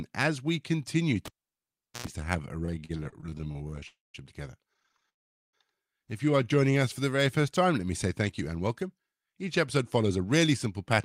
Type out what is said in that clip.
as we continue to means to have a regular rhythm of worship together. If you are joining us for the very first time, let me say thank you and welcome. Each episode follows a really simple pattern.